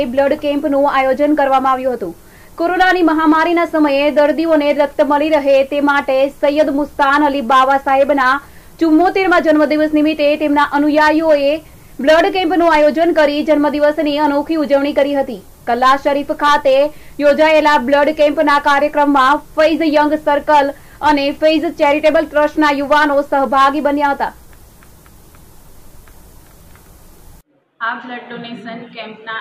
blood કેમ્પનું આયોજન કરવામાં આવ્યું હતું કોરોનાની મહામારીના સમયે દર્દીઓને રક્ત મળી રહે તે માટે સૈયદ મુસ્તાન અલી બાબા સાહેબના ચુમ્મોતેરમાં જન્મદિવસ નિમિત્તે તેમના અનુયાયીઓએ બ્લડ કેમ્પનું આયોજન કરી જન્મદિવસની અનોખી ઉજવણી કરી હતી કલ્લા શરીફ ખાતે યોજાયેલા બ્લડ કેમ્પના કાર્યક્રમમાં ફૈઝ યંગ સર્કલ અને ફેઝ ચેરિટેબલ ટ્રસ્ટના યુવાનો સહભાગી બન્યા હતા આ બ્લડ ડોનેશન કેમ્પના